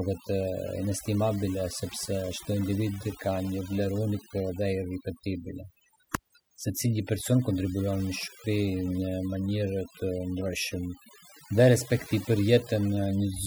inestimabile sepse çdo individ ka një vlerë unike dhe të irripetibile. Secili person kontribuon në shoqëri në mënyra të ndryshme, dhe respekti për jetën